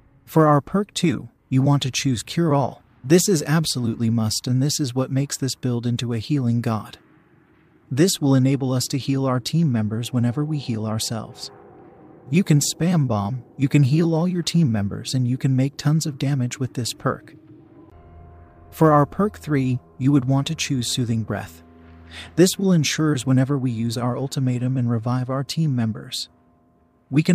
For our perk 2, you want to choose Cure All. This is absolutely must and this is what makes this build into a healing god. This will enable us to heal our team members whenever we heal ourselves. You can spam bomb, you can heal all your team members, and you can make tons of damage with this perk. For our perk 3, you would want to choose Soothing Breath. This will us whenever we use our ultimatum and revive our team members. We can